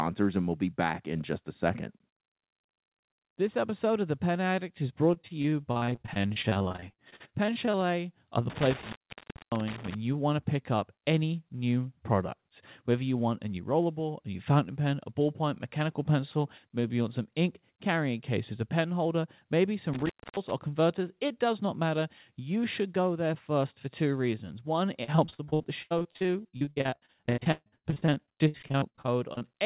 sponsors, and we'll be back in just a second. This episode of The Pen Addict is brought to you by Pen Chalet. Pen Chalet are the you want to pick up any new products. Whether you want a new rollerball, a new fountain pen, a ballpoint, mechanical pencil, maybe you want some ink, carrying cases, a pen holder, maybe some or converters, it does not matter. You should go there first for two reasons. One, it helps support the show. Two, you get a 10% discount code on